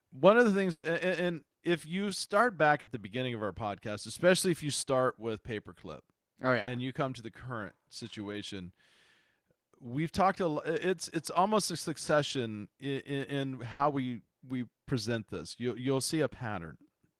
one of the things, and, and if you start back at the beginning of our podcast, especially if you start with Paperclip, oh, yeah. and you come to the current situation, we've talked a it's it's almost a succession in, in, how we we present this. You you'll see a pattern.